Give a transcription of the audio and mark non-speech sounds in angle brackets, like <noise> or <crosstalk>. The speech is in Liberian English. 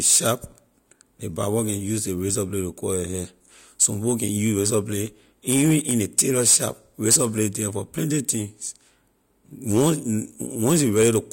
sharp ley barber can use ley razor blade to cut your hair some people can use razor blade even in ley tailor sharp razor blade the for plenty thing once <hesitation> once you ready to